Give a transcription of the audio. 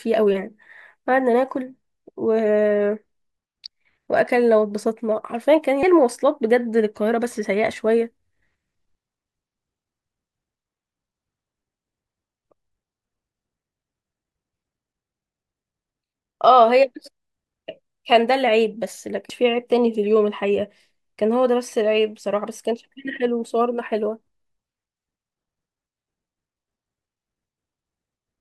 فيه قوي يعني قعدنا ناكل و... واكلنا واتبسطنا حرفيا كان يوم المواصلات بجد للقاهرة بس سيئة شوية اه هي كان ده العيب بس لكن فيه عيب تاني في اليوم الحقيقة كان هو ده بس العيب بصراحة بس كان شكلنا حلو وصورنا حلوة